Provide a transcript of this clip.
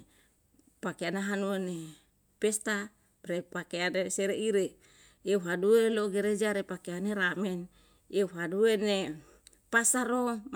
pakeana hanu ne pesta re pakeane re se re ire eu hanue lo gereja re pakeane ra'amen eu hanue ne pasar ro